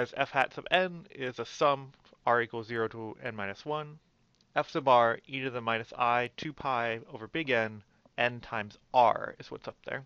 f hat sub n is a sum r equals 0 to n minus 1, f sub r e to the minus i 2 pi over big N, n times r is what's up there.